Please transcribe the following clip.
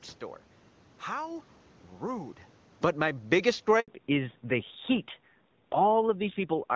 bookstore. How rude! But my biggest gripe is the heat. All of these people